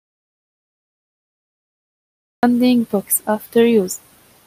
medication corresponding box after use.